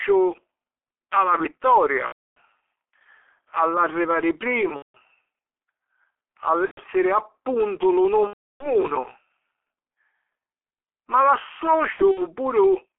a la vittoria, a l'arrivari primu, a l'èssiri appuntu lu nùmeru unu. Ma l'associu puru